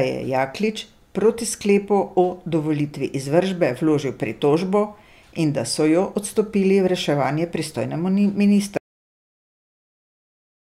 je Jaklič proti sklepu o dovolitvi izvršbe vložil pritožbo in da so jo odstopili v reševanje pristojnemu ministrstvu.